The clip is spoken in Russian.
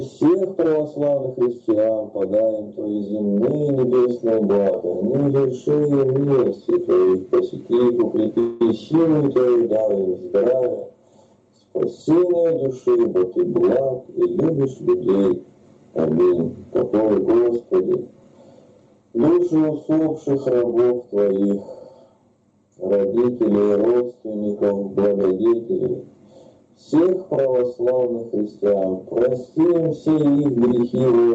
всех православных христиан подаем Твои земные небесные блага, не верши милости Твоих, посети, укрепи силу Твою, дай им здравие, спасение души, бо Ты благ и любишь людей. Аминь. Покой Господи, души усопших рабов Твоих, родителей, родственников, благодетелей, всех православных христиан, прости им все их грехи, войны